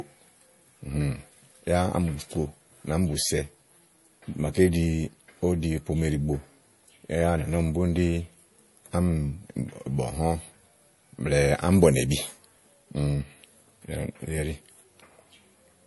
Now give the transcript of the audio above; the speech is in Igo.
ámì bùfo nì ámì bùsɛ màaké ɖii ówo ɖi pome ɖìigbo. Yá ì nà nɔ̀ ni bùni ɖi ámì bɔ̀hɔ̃ blɛ̀ɛámì bɔ̀nɛ̀bi yá elí ɛɖi.